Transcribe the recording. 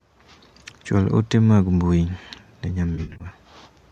Chwal ote mag mbui ne nyaminwa .